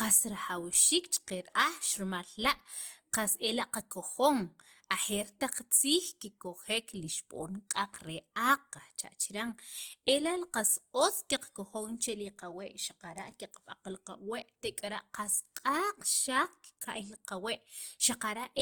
qas rajawxiik chaqa ra'aj rimal la' qas ela' qakojon ajeer taq tziij kikojek li xib'on q'aq re aaq kajcha' chiran ela' qas otz qakojon chel qawee' xaqara' qeqb'aq qawee' tek'ara' qas q'aq xaq kikay li qawee' xaqara'